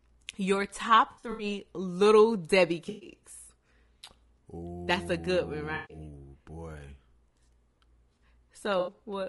your top three little Debbie cakes. Ooh. That's a good one, right? So what